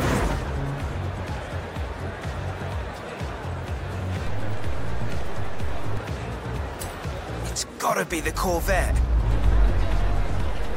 It's gotta be the Corvette.